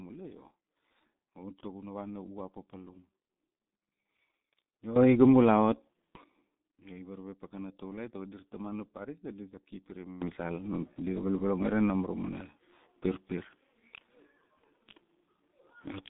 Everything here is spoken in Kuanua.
mule io, u tago una vana, u a papalum. Io iga mulaot, io i varve pa kana taulai tago dir tamana parika di ga ki pirai mamital. Ma dir ga volovolongore nam ra umana, pirpir.